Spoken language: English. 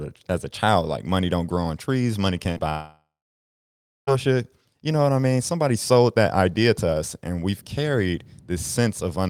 a, as a child, like money don't grow on trees, money can't buy bullshit. You know what I mean? Somebody sold that idea to us, and we've carried this sense of